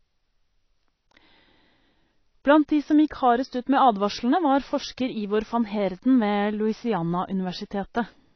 Blant de som gikk hardest ut med advarslene var forsker Ivor van Heerden ved Louisiana-universitetet.